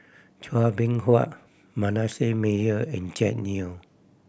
Chua Beng Huat Manasseh Meyer and Jack Neo